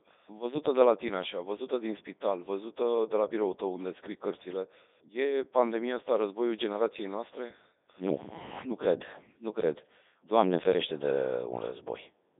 Văzută de la tine așa, văzută din spital, văzută de la biroul tău unde scrii cărțile, uh, E pandemia asta războiul generației noastre? Nu, nu cred, nu cred. Doamne ferește de un război.